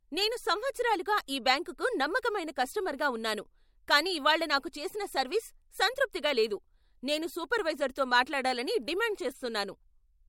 నేను సంవత్సరాలుగా ఈ బ్యాంకుకు నమ్మకమైన కస్టమర్గా ఉన్నాను, కానీ ఇవాళ్ళ నాకు చేసిన సర్వీస్ సంతృప్తిగా లేదు. నేను సూపర్వైజర్తో మాట్లాడాలని డిమాండ్ చేస్తున్నాను!